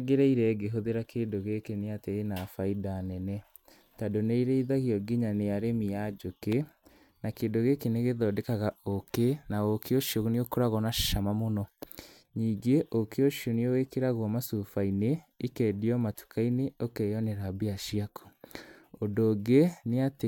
ngereire ngĩhũthĩra kĩndũ gĩkĩ nĩ atĩ ĩna bainda nene, tondũ nĩ irĩithagio ngina nĩ arĩmi a njũkĩ na kĩndũ gĩkĩ nĩ gĩthondekaga ũkĩ na ũkĩ ũcio nĩ ũkoragwo na cama mũno. Ningĩ ũkĩ ũcio nĩwĩkĩragwo macuba-inĩ ikendio matuka-inĩ ũkeyonera mbia caiku. Ũndũ ũngĩ nĩ atĩ